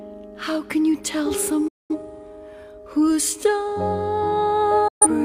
How can you tell someone who's starry